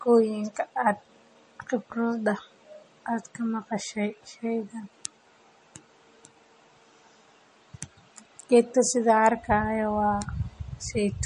muhiim utahay sababta oo ah waxeey ledahay faaidoyin badan oo somaliyeed waxeey qimeyan arooska inta badan waxaa kamid ah in la helo waye